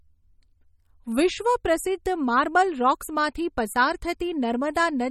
વિશ્વ પ્રસિદ્ધ માર્બલ રોક્સમાંથી પસાર થતી નર્મદા નદી